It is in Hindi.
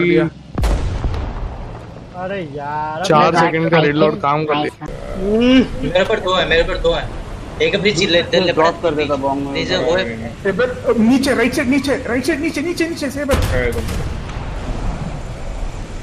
दिया अरे यार चार सेकंड का रीलोड काम कर ले मेरे पर दो है मेरे पर दो है एक अपनी चीज लेते हैं ड्रॉप कर देता बॉम्ब नीचे वो सेबर नीचे राइट साइड नीचे राइट साइड नीचे नीचे नीचे सेबर तो-